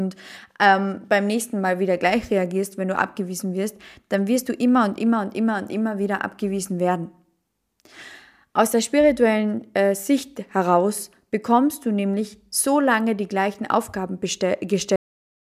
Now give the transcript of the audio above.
und ähm, beim nächsten Mal wieder gleich reagierst, wenn du abgewiesen wirst, dann wirst du immer und immer und immer und immer wieder abgewiesen werden. Aus der spirituellen äh, Sicht heraus bekommst du nämlich so lange die gleichen Aufgaben gestellt,